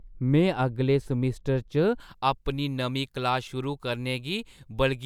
में अगले समैस्टर च अपनी नमीं क्लास शुरू करने गी बलगी